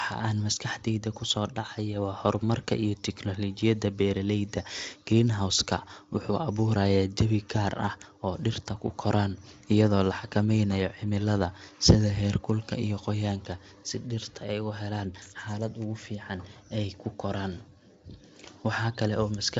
waxa maskaxdeyda kusodacayo wa hormarka iyo technology beraleyda, green house wuxu aburaya jawii gaar ah, oo diirta kukoran, iyado laxakameynayo cimilada, sidha xerkulka iyo goyanka si dirta ay uxelan cimilo agu fican ay kukoran, waxa kale oo